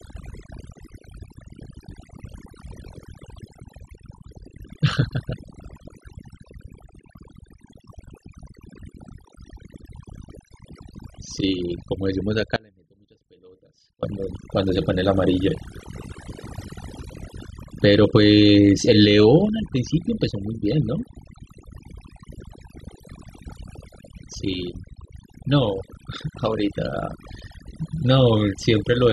sí, como decimos acá, cuando, cuando se pone el amarillo. Pero pues el León al principio empezó muy bien, ¿no? Sí, no, ahorita, no, siempre lo